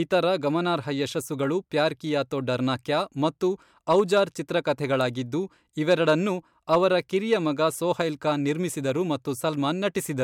ಇತರ ಗಮನಾರ್ಹ ಯಶಸ್ಸುಗಳು ಪ್ಯಾರ್ ಕಿಯಾ ತೋ ಡರ್ನಾ ಕ್ಯಾ ಮತ್ತು ಔಜಾರ್ ಚಿತ್ರಕಥೆಗಳಾಗಿದ್ದು, ಇವೆರಡನ್ನೂ ಅವರ ಕಿರಿಯ ಮಗ ಸೊಹೈಲ್ ಖಾನ್ ನಿರ್ಮಿಸಿದರು ಮತ್ತು ಸಲ್ಮಾನ್ ನಟಿಸಿದರು.